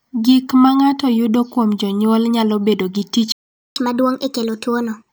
Gik ma ng�ato yudo kuom jonyuol nyalo bedo gi tich maduong� e kelo tuono.